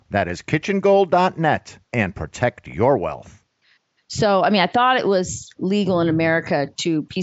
That is kitchengold.net and protect your wealth. So, I mean, I thought it was legal in America to